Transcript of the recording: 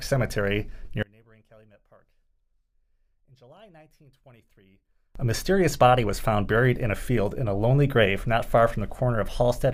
Cemetery near neighboring Calumet Park. In July 1923, a mysterious body was found buried in a field in a lonely grave not far from the corner of Halsted